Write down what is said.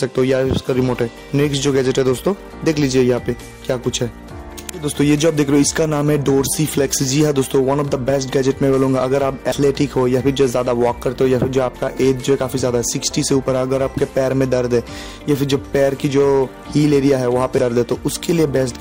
सकते हो या उसका रिमोट है नेक्स्ट जो गैजेट है दोस्तों देख लीजिए यहाँ पे क्या कुछ है दोस्तों ये जो आप देख रहे हो इसका नाम है डोरसी फ्लेक्स जी हाँ दोस्तों one of the best gadget में बोलूँगा अगर आप एथलेटिक हो या फिर जो ज़्यादा वॉक करते हो या फिर जो आपका एज जो है काफ़ी ज़्यादा सिक्सटी से ऊपर अगर आपके पैर में दर्द है या फिर जो पैर की जो हील एरिया है वहाँ पे दर्द है तो उसके लिए बेस्ट